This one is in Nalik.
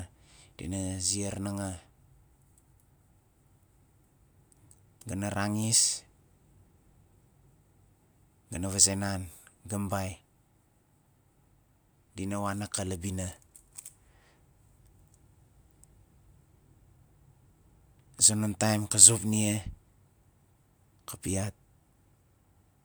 dina ziar nanga ga na rangis ga na vaze nan gambai dina wan naka la bina a zonon taim ka zop nia ka piat